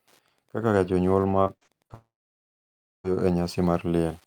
kaka jonyuol mag owuoyo e nyasi mar liel.